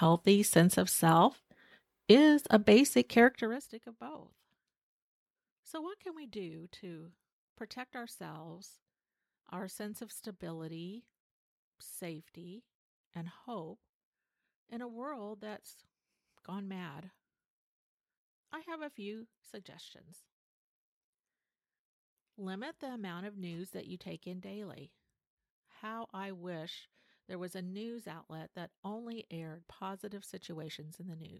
healthy sense of self is a basic characteristic of both. So, what can we do to protect ourselves, our sense of stability, safety, and hope in a world that's gone mad? I have a few suggestions. Limit the amount of news that you take in daily. How I wish there was a news outlet that only aired positive situations in the